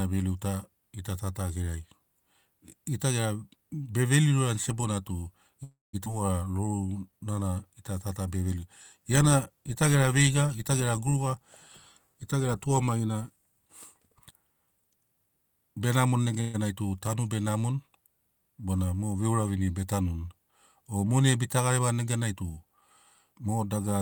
veli ta gita ta ta gerai. Gita gera be veliurani sebona tu gita nugara loruna na gita ta ta be veliurini. Gia na gita gera veiga gita gera guruga gita gera tugamagi na be namoni neganai tanu be namoni benamo mo veura vini be tanuni o moniai bita garevani neganai tu mo dagara